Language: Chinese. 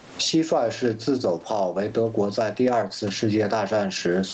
蟋蟀式自走炮为德国在第二次世界大战时